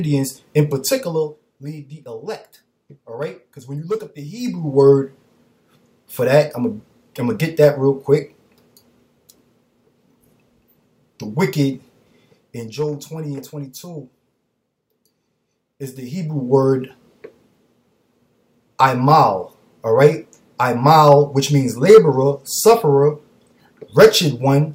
Indians, in particular, lead the elect. All right? Because when you look up the Hebrew word for that, I'm going to get that real quick the wicked in Job 20 and 22 is the Hebrew word imal, all right? Imal, which means laborer, sufferer, wretched one,